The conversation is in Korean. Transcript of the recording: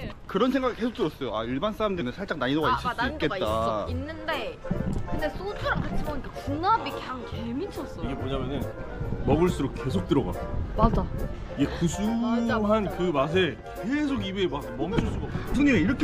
그런 생각 계속 들었어요. 아 일반 사람들이 먹기에는 살짝 난이도가 아, 있을 아, 수 있겠다. 있어. 있는데 근데 소주랑 같이 먹으니까 궁합이 그냥 개미쳤어 이게 뭐냐면은 먹을수록 계속 들어가 맞아. 이게 구수한 맞아, 맞아. 그 맛에 계속 입에 막 멈출 수가 없어 우승이가 이렇게